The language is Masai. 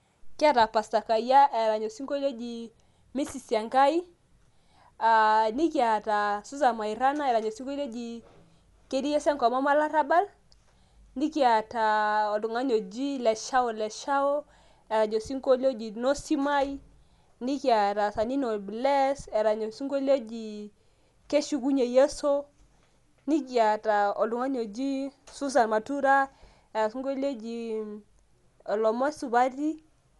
kiata pastor kayiaa erany osinkolio oji misissi engai ,nikiata susan moirana erany osingolio oji ketii yesu enkomom olarabal, nikiata oltungani oji leshao leshao orany osingolio oji nosim ai, nikiata oltungani oji sanino bless orany osinglio oji keshukunye yesu, nikiata oltung'ani oji susan matura orany osingolio oji ilomon supati.